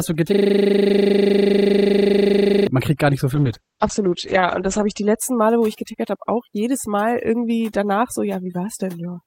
das du getickert man kriegt gar nicht so viel mit. Absolut, ja. Und das habe ich die letzten Male, wo ich getickert habe, auch jedes Mal irgendwie danach so, ja, wie war es denn? Ja,